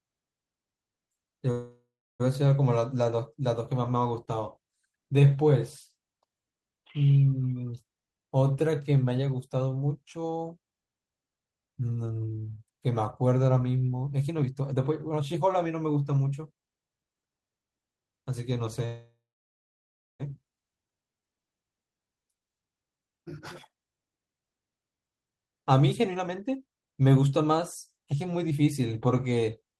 Yo creo que son como la- las dos, las dos que más me han gustado. Después, mm, otra que me haya gustado mucho, mm, que me acuerdo ahora mismo, es que no he visto. Después, bueno, She-Hulk a mí no me gusta mucho, así que no sé. A mí genuinamente me gusta más, es que es muy difícil porque